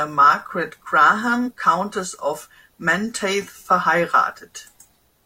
Margaret Graham, Countess of Menteith, verheiratet.